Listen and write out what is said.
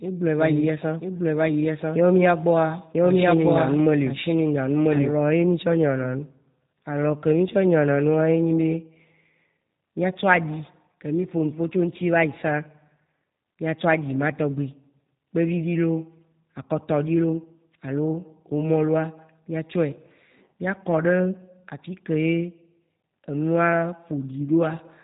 mi gblɔ̃e vayi via sã. mia, miagbɔa, mashini nyanu me lio. Alɔ ye mo tsɔ nyananu. Alɔ ke mi tsɔ nynanua, ye nyi be, mia tsɔ aɖi ke mi ƒonuƒɔ tso ŋ'tsi vayi sã, mia tsɔ aɖima Tɔgbe, kpeviɖi lo, akotɔ ɖi lo alo omo loa, mia tsɔe, mia kɔɖe aƒikeye enua ƒoɖi ɖoa,